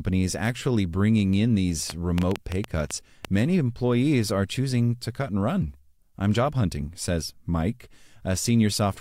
companies actually bringing in these remote pay cuts, many employees are choosing to cut and run. I'm job hunting, says Mike, a senior software